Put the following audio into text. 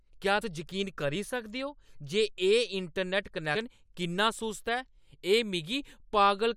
क्या जकीन करी सकदे ओ जे एह् इंटरनैट्ट कनैक्शन किन्ना सुस्त ऐ? एह् मिगी पागल